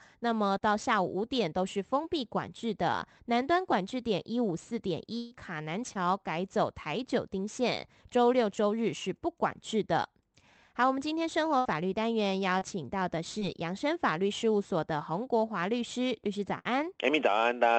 那么到下午五点都是封闭管制的。南端管制点一五四点一卡南桥改走台九丁线，周六周日是不管制的。好，我们今天生活法律单元邀请到的是扬山法律事务所的洪国华律师，律师早安，Amy 早安，大